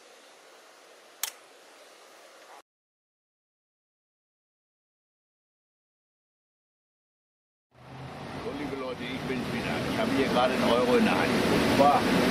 So, liebe Leute, ich bin's wieder. Ich habe hier gerade einen Euro in der Hand. Und zwar